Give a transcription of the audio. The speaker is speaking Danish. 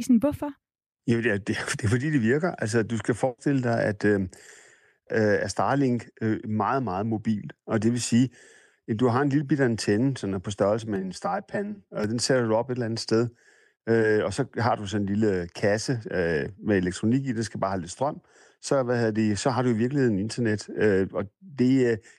Hvorfor? Jamen, det er, det, er, det er fordi, det virker. Altså, du skal forestille dig, at, øh, er øh, Starlink er øh, meget, meget mobil. Og det vil sige, at du har en lille bit antenne, som er på størrelse med en stegpande, og den sætter du op et eller andet sted. Øh, og så har du sådan en lille kasse øh, med elektronik i, den skal bare have lidt strøm. Så, hvad hedder det, så har du i virkeligheden internet, øh, og det øh,